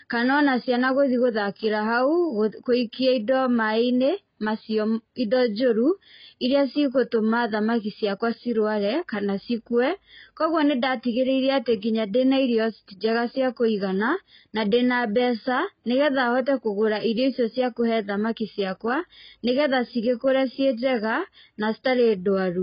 kana ona ciana gũthi gũthakĩra hau, gũikia indo maĩ-inĩ macio indo njũru, irĩa cigũtũma thamaki ciakwa cirware kana cikue. Kũguo nĩ ndatigĩrĩire atĩ nginya ndĩna irio njega cia kũigana, na ndĩna mbeca, nĩ getha hote kũgũra irio icio cia kũhe thamaki ciakwa, nĩ getha cigĩkũre ciĩ njega, na citarĩ ndwaru.